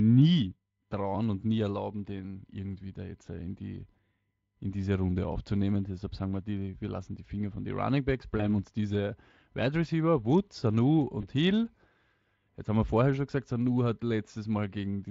nie trauen und nie erlauben, den irgendwie da jetzt in die in diese Runde aufzunehmen. Deshalb sagen wir, die, wir lassen die Finger von den Running Backs, bleiben uns diese Wide Receiver, Wood, Sanu und Hill. Jetzt haben wir vorher schon gesagt, Sanu hat letztes Mal gegen die